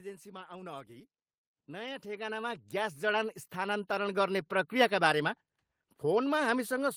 एजेन्सीमा आउनअघि नयाँ ठेगानामा ग्यास जडान स्थानान्तरण गर्ने प्रक्रियाका बारेमा फोनमा हामीसँग